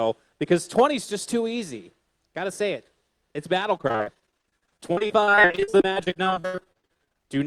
because 20 is just too easy. Gotta say it. It's battle cry. 25 is the magic number. Do